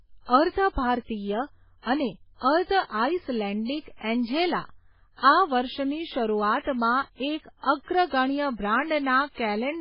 અર્ધ ભારતીય અને અર્ધ આઇસલેન્ડિક એન્જેલા, આ વર્ષની શરૂઆતમાં એક અગ્રગણ્ય બ્રાન્ડના